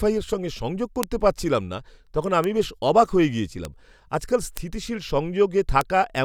সঙ্গে সংযোগ করতে পারছিলাম না, তখন আমি বেশ অবাক হয়ে গিয়েছিলাম। আজকাল স্থিতিশীল সংযোগে থাকা